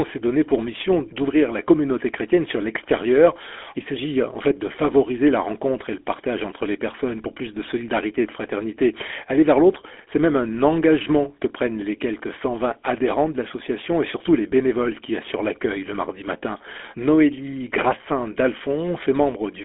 s'est donnée pour mission d'ouvrir la communauté chrétienne sur l'extérieur. Il s'agit en fait de favoriser la rencontre et le partage entre les personnes pour plus de solidarité et de fraternité. Aller vers l'autre, c'est même un engagement que prennent les quelques 120 adhérents de l'association et surtout les bénévoles qui assurent l'accueil le mardi matin. Noélie Grassin d'Alphonse est membre du